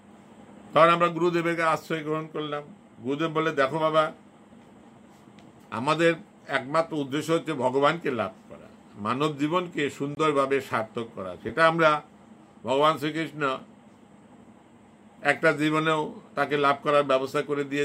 তখন আমরা গুরুদেবের আশ্রয় গ্রহণ করলাম গুরুদেব বলে দেখো বাবা আমাদের একমাত্র উদ্দেশ্য হচ্ছে ভগবানকে লাভ করা মানব জীবনকে সুন্দরভাবে সার্থক করা সেটা আমরা ভগবান শ্রীকৃষ্ণ একটা জীবনেও তাকে লাভ করার ব্যবস্থা করে